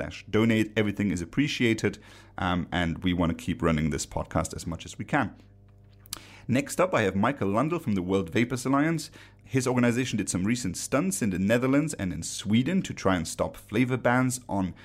Everything is appreciated, um, and we want to keep running this podcast as much as we can. Next up, I have Michael Landl from the World Vapers' Alliance. His organization did some recent stunts in the Netherlands and in Sweden to try and stop flavor bans on